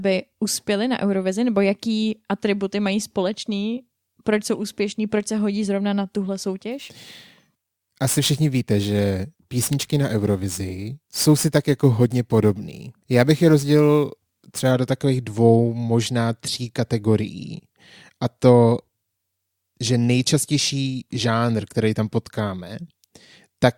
aby uspěly na Eurovizi, nebo jaký atributy mají společný, proč jsou úspěšní, proč se hodí zrovna na tuhle soutěž? Asi všichni víte, že písničky na Eurovizi jsou si tak jako hodně podobný. Já bych je rozdělil třeba do takových dvou, možná tří kategorií. A to, že nejčastější žánr, který tam potkáme, tak